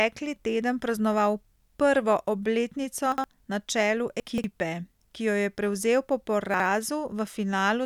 pretekli teden praznoval prvo obletnico na čelu ekipe, ki jo je prevzel po porazu v finalu